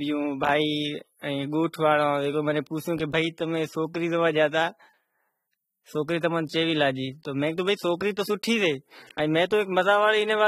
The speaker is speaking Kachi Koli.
کرے